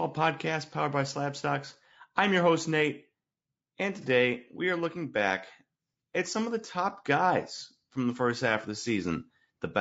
podcast powered by Stocks. I'm your host, Nate, and today we are looking back at some of the top guys from the first half of the season the